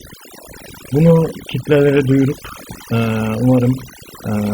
Bunu kitlelere duyurup e, umarım e,